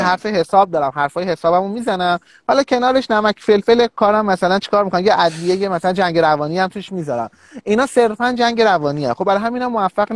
حرف حساب دارم حرفای حسابمو میزنم حالا کنارش نمک فلفل کارم مثلا چیکار میکنم یه ادویه مثلا جنگ روانی هم توش میذارم اینا صرفا جنگ روانیه خب برای همینا موفق